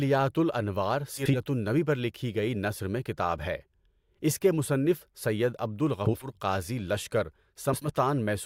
تجلیاتُ الانوار سیرتُ النبی پر لکھی گئی نثر میں کتاب ہے، اس کے مصنف سید عبد الغفور قاضی لشکر سمستان میسور